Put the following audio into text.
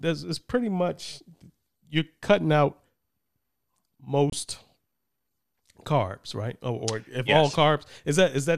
there's it's pretty much you're cutting out most carbs, right? Oh, or if yes. all carbs is that is that